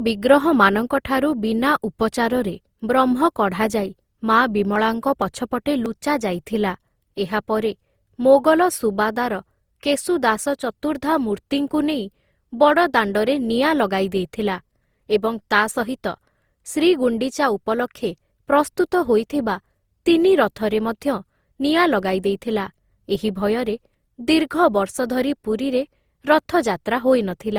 ବିଗ୍ରହମାନଙ୍କଠାରୁ ବିନା ଉପଚାରରେ ବ୍ରହ୍ମ କଢ଼ାଯାଇ ମା' ବିମଳାଙ୍କ ପଛପଟେ ଲୁଚାଯାଇଥିଲା । ଏହାପରେ ମୋଗଲ ସୁବାଦାର କେଶୁଦାସ ଚତୁର୍ଦ୍ଧା ମୂର୍ତ୍ତିଙ୍କୁ ନେଇ ବଡ଼ଦାଣ୍ଡରେ ନିଆଁ ଲଗାଇ ଦେଇଥିଲା ଏବଂ ତା' ସହିତ ଶ୍ରୀଗୁଣ୍ଡିଚା ଉପଲକ୍ଷେ ପ୍ରସ୍ତୁତ ହୋଇଥିବା ତିନି ରଥରେ ମଧ୍ୟ ନିଆଁ ଲଗାଇ ଦେଇଥିଲା । ଏହି ଭୟରେ ଦୀର୍ଘବର୍ଷ ଧରି ପୁରୀରେ ରଥଯାତ୍ରା ହୋଇନଥିଲା